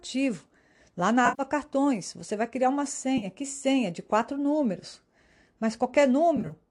aplicativo. Lá na aba cartões, você vai criar uma senha. Que senha? De quatro números. Mas qualquer número